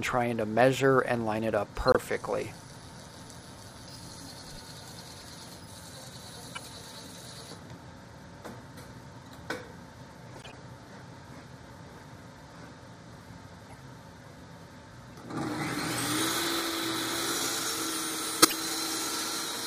trying to measure and line it up perfectly.